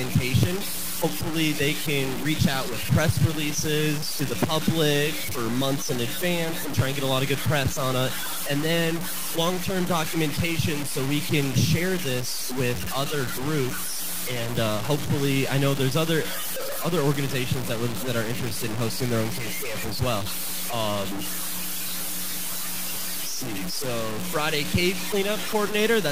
documentation. Hopefully, they can reach out with press releases to the public for months in advance and try and get a lot of good press on it. And then long term documentation so we can share this with other groups and uh, hopefully, I know there's other other organizations that was, that are interested in hosting their own cave camp as well. Um, see, so Friday cave cleanup coordinator. That's